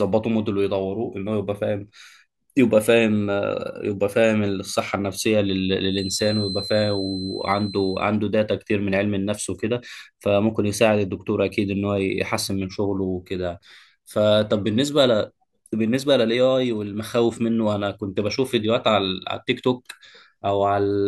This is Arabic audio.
يظبطوا موديل ويدوروه إن هو يبقى فاهم يبقى فاهم يبقى فاهم الصحة النفسية لل- للإنسان ويبقى فاهم وعنده عنده داتا كتير من علم النفس وكده فممكن يساعد الدكتور أكيد إن هو يحسن من شغله وكده فطب بالنسبة ل بالنسبة للاي اي والمخاوف منه انا كنت بشوف فيديوهات على على التيك توك او على